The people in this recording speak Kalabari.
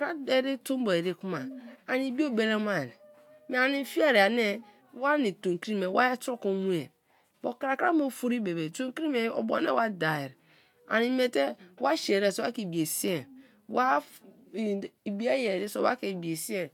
tombo ere kima ani ibio be lemai ani fiena ani wani tomkri me wa troko mue but krakra me ofori bebe tomkri me obu ani iradaa wa shere so waka ibi e siai wa ibia aye are so wa ke ibiye siai